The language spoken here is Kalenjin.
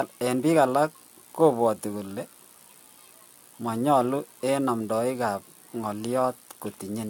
en pig alak kopwotin kole monyolu en amdoik ap ngoliot kotinye